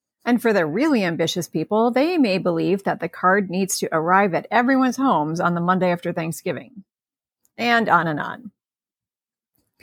And for the really ambitious people, they may believe that the card needs to arrive at everyone's homes on the Monday after Thanksgiving. And on and on.